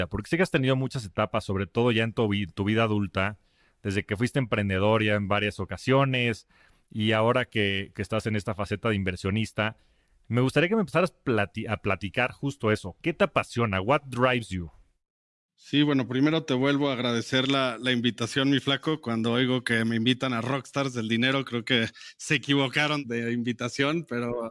porque sé que has tenido muchas etapas, sobre todo ya en tu, vida adulta, desde que fuiste emprendedor ya en varias ocasiones y ahora que, estás en esta faceta de inversionista, me gustaría que me empezaras a platicar justo eso. ¿Qué te apasiona? What drives you? Sí, bueno, primero te vuelvo a agradecer la, invitación, mi flaco. Cuando oigo que me invitan a Rockstars del Dinero, creo que se equivocaron de invitación, pero...